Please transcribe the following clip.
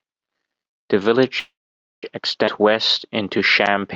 The village extends west into Champaign